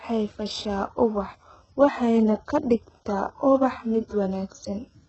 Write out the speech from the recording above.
waxay fasha ubaxa waxayna ka dhigtaa ubaxa mid wanaagsan.